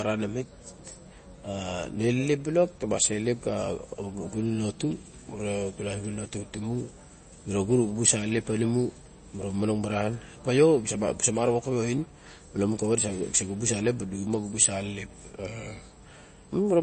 mamaran o met. Nu elelep bilok ta mas elelep ka gunon lotu. Mura mura kubus alelep ta na mu, mu ra monong maran. Opa io sa samarawa okawe a oin, lamun kawei sa xubus alelep sa duxuma a xubus alelep, muramonong